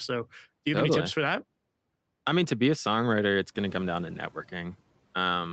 So do you have totally. any tips for that? I mean, to be a songwriter, it's going to come down to networking. Um,